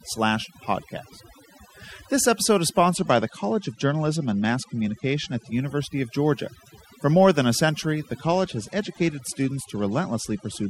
This episode is sponsored by the College of Journalism and Mass Communication at the University of Georgia for more than a century, the college has educated students to relentlessly pursue